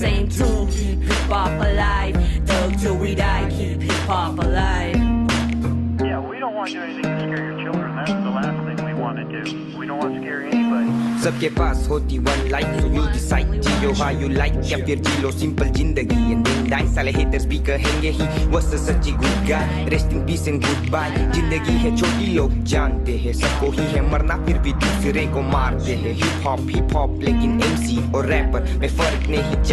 same tune. Hip hop alive. do. We don't want to scare anyone. सबके पास होती one life so you decide जियो how you like या फिर जी लो सिंपल जिंदगी एंड देन डाई साले हेटर्स भी कहेंगे ही what's a such good guy rest in peace and goodbye जिंदगी है छोटी लोग जानते हैं सबको ही है मरना फिर भी दूसरे को मारते हैं हिप हॉप हिप हॉप लेकिन एमसी और रैपर में फर्क नहीं